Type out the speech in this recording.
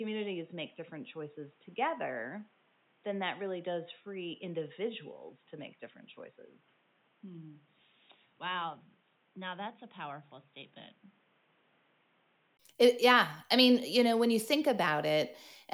communities make different choices together, then that really does free individuals to make different choices. Hmm. Wow. Now that's a powerful statement. It, yeah. I mean, you know, when you think about it,